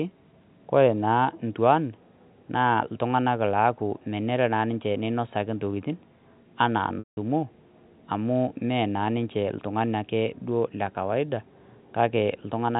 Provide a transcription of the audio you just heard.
ore ntuan na ltunganak aoaku ninche ninosa ntokitin ana enatumo amu me oltungani ake lekawaida kake